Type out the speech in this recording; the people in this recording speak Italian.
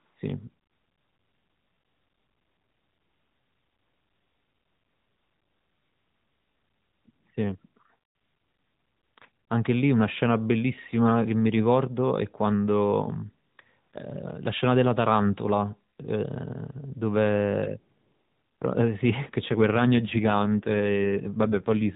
Sì, sì. Anche lì una scena bellissima che mi ricordo è quando eh, la scena della tarantola, eh, dove eh, sì, che c'è quel ragno gigante, e, vabbè, poi lì